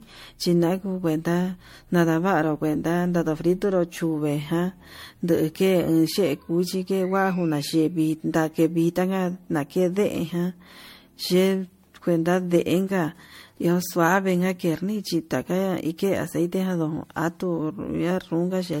chinaku kuenta nadanru kuenta ndaru frituru chuve jan, nduke che cuchi ke huajuna yee vinta ke vitajan na ke deen ján ye'e kuenta deen ka'a, iho sueve na ke nichi ndaka ke aceite jan atuu rullar nuka